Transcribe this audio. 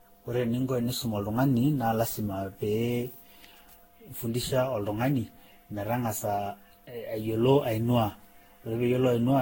Ore ninko enisuma oltungani naa lasima pee fundisha oltungani metangasa aiyolo ainua. Ore peiyolo ainua